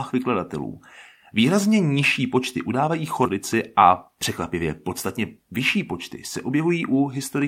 vykladatelů. Výrazně nižší počty udávají chorvačtí historici a překvapivě podstatně vyšší počty se objevují u historiků